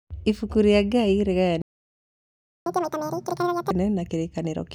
Ibuku rĩa Ngai rĩgayanĩtio maita merĩ, kĩrĩkanĩro kĩa tene na kĩrĩkanĩro